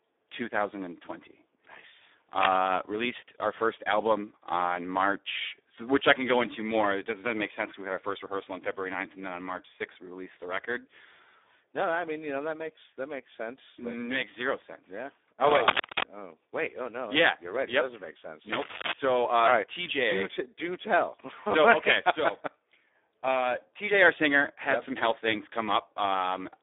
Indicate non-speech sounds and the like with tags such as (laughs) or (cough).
two thousand and twenty. Nice uh, released our first album on March, which I can go into more. It doesn't, doesn't make sense because we had our first rehearsal on February 9th, and then on March 6th we released the record. No, I mean you know that makes that makes sense. Like, makes zero sense. Yeah. Oh wait. Um, oh wait. Oh no. Yeah. You're right. It doesn't make sense. Nope. So uh, All right. TJ. Do t- do tell. so (laughs) okay. So. Uh, TJ, our singer, had yep. some health things come up. Um,